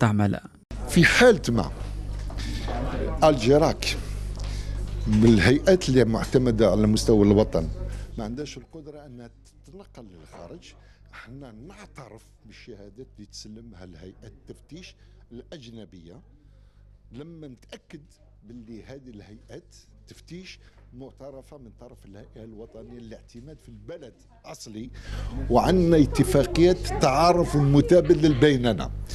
والمستعملة في حالة ما الجراك من الهيئات على مستوى الوطن ما عندهاش القدره انها تتنقل للخارج احنا نعترف بالشهادات اللي تسلمها الهيئه التفتيش الاجنبيه لما نتاكد باللي هذه الهيئات تفتيش معترفه من طرف الهيئه الوطنيه للاعتماد في البلد اصلي وعندنا اتفاقيات تعارف متبادل بيننا